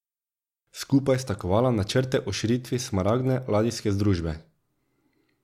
Skupaj sta kovala načrte o širitvi Smaragdne ladijske združbe.